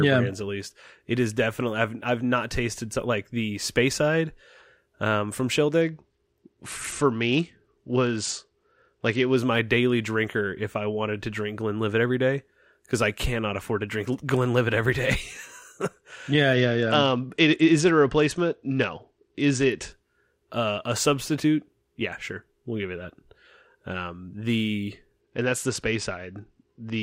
yeah. brands, at least. It is definitely. I've I've not tasted so, like the Speyside um, from Shieldaig. For me, was like it was my daily drinker if I wanted to drink Glenlivet every day because I cannot afford to drink Glenlivet every day. yeah, yeah, yeah. Um, it, is it a replacement? No. Is it uh, a substitute? Yeah, sure. We'll give you that. Um, the and that's the Speyside. The